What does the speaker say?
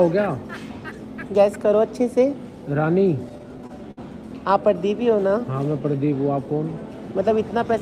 हो गया गैस करो अच्छे से रानी आप प्रदीप ही हो ना हाँ मैं प्रदीप हूँ आप कौन मतलब इतना पैसा